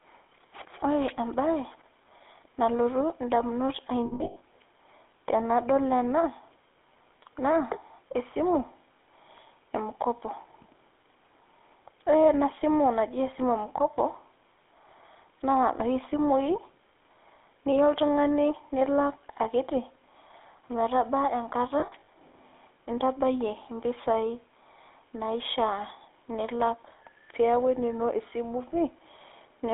Ore ebae, nalotu indamunot ainei, tenadol ena, naa esimu e mkopo .Ore enasimu naji esimu e mkopo, naa noshi simui, niya oltung'ani nilak akiti, ometaba enkata, nintabayie impisai naishaa nilak peku enino esimu pi,